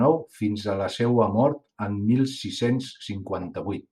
fins a la seua mort en mil sis-cents cinquanta-huit.